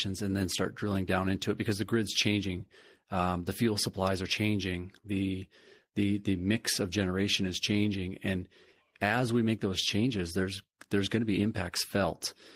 and then start drilling down into it because the grid's changing. Um, the fuel supplies are changing. The, the, the mix of generation is changing. And as we make those changes, there's, there's going to be impacts felt.